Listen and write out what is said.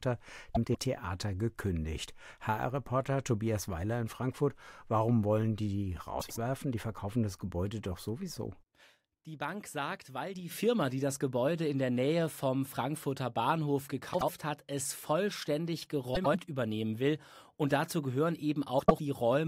dem Theater gekündigt. HR-Reporter Tobias Weiler in Frankfurt, warum wollen die die rauswerfen? Die verkaufen das Gebäude doch sowieso. Die Bank sagt, weil die Firma, die das Gebäude in der Nähe vom Frankfurter Bahnhof gekauft hat, es vollständig geräumt übernehmen will. Und dazu gehören eben auch die Räume,